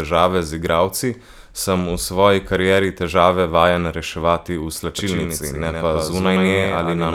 težave z igralci, sem v svoji karieri težave vajen reševati v slačilnici, ne pa zunaj nje ali na